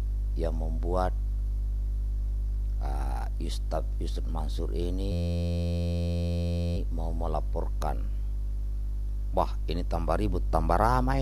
yang membuat uh, ah, Yustab Yusuf Mansur ini mau melaporkan. Wah, ini tambah ribut, tambah ramai